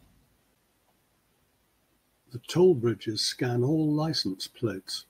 The toll bridges scan all license plates.